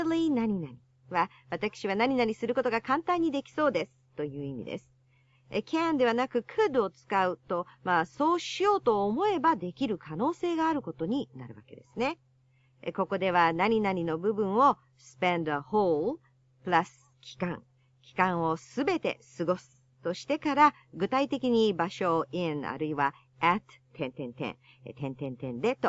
何々は、私は何々することが簡単にできそうです。という意味です。can ではなく could を使うと、まあ、そうしようと思えばできる可能性があることになるわけですね。ここでは何々の部分を spend a whole plus 期間。期間をすべて過ごすとしてから具体的に場所を in あるいは at 点々点、点々点でと